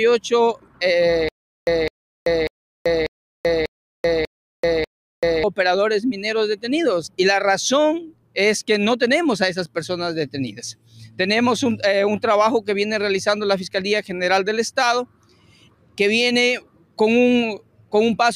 eh, operadores mineros detenidos. Y la razón es que no tenemos a esas personas detenidas. Tenemos un eh, trabajo que viene realizando la Fiscalía General del Estado, que viene con un con pasos